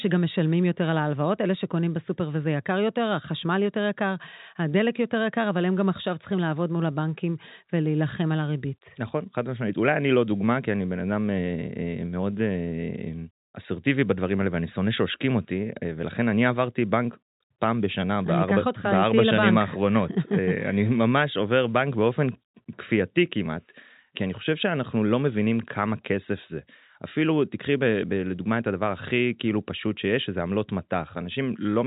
שגם משלמים יותר על ההלוואות, אלה שקונים בסופר וזה יקר יותר, החשמל יותר יקר, הדלק יותר יקר, אבל הם גם עכשיו צריכים לעבוד מול הבנקים ולהילחם על הריבית. נכון, חד משמעית. אולי אני לא דוגמה, כי אני בן אדם אה, אה, מאוד אה, אסרטיבי בדברים האלה, ואני שונא שעושקים אותי, אה, ולכן אני עברתי בנק פעם בשנה בארבע, בארבע שנים לבנק. האחרונות. אה, אני ממש עובר בנק באופן כפייתי כמעט. כי אני חושב שאנחנו לא מבינים כמה כסף זה. אפילו תקחי ב, ב, לדוגמה את הדבר הכי כאילו פשוט שיש שזה עמלות מטח אנשים לא